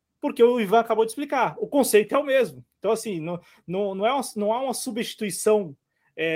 Porque o Ivan acabou de explicar, o conceito é o mesmo. Então, assim, não, não, não, é uma, não há uma substituição é,